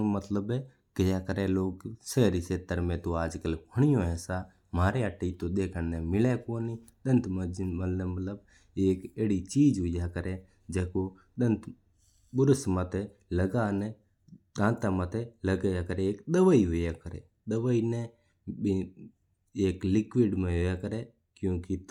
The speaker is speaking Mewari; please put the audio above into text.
होया करया है लोग शहरी क्षेत्र में तो लोग करया है मना आता ईतो देखना मिला कोणी है। दंतमंजन एक अदी चीज होया करया है जको ब्रश माता लगन्न दांतां माता लगाया करया है। इन